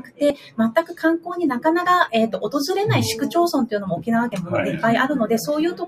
くて、全く観光になかなか、えっ、ー、と、訪れない市区町村っていうのも沖縄県もいっぱいあるので、そういうと